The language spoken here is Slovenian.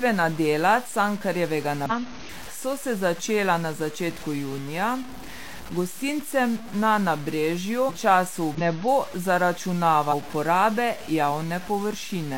dela Cankarjevega so se začela na začetku junija, gostincem na nabrežju času ne bo zaračunavala uporabe javne površine.